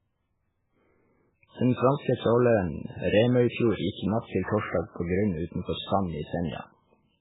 Den franske tråleren «Remøyfjord» gikk natt til torsdag på grunn utenfor Sand i Senja.